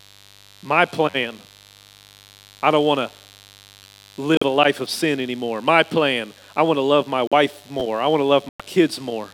My plan. I don't want to live a life of sin anymore. My plan. I want to love my wife more. I want to love kids more.